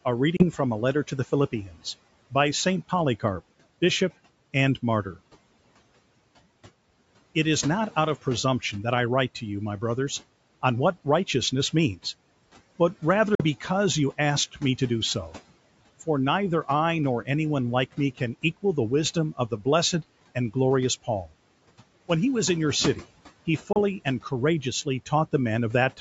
A reading from a letter to the Philippians by St. Polycarp, Bishop and Martyr. It is not out of presumption that I write to you, my brothers, on what righteousness means, but rather because you asked me to do so. For neither I nor anyone like me can equal the wisdom of the blessed and glorious Paul. When he was in your city, he fully and courageously taught the men of that